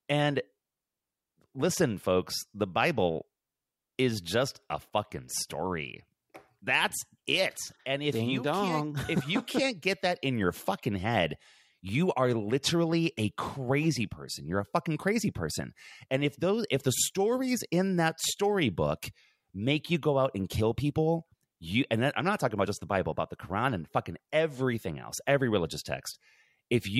and listen folks the bible is just a fucking story that's it. And if Ding you dong. can't, if you can't get that in your fucking head, you are literally a crazy person. You're a fucking crazy person. And if those if the stories in that storybook make you go out and kill people, you and I'm not talking about just the Bible, about the Quran and fucking everything else, every religious text. If you